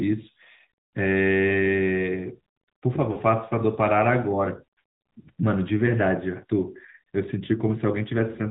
isso, é, por favor, faça essa dor parar agora. Mano, de verdade, Arthur, eu senti como se alguém tivesse